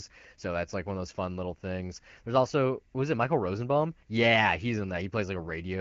So that's like one of those fun little things. There's also was it Michael Rosenbaum? Yeah, he's in that. He plays like a radio,